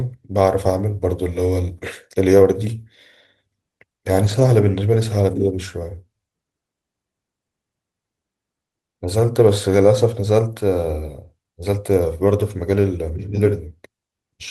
بعرف اعمل برضو اللي هو الاي ار دي يعني سهله بالنسبه لي سهله دي شويه نزلت بس للاسف نزلت آه، نزلت برضه في مجال الماشين ليرنينج